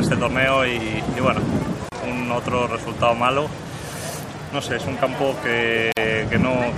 este torneo y, bueno, un otro resultado malo. No sé, es un campo que, que,